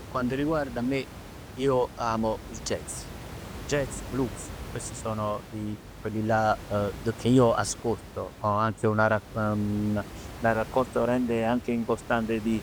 quanto riguarda 'a me io amo il Jazz, il jazz, blues, questi sono i quelli là che io ascolto, anzi ho un una raccolta veramente anche importante di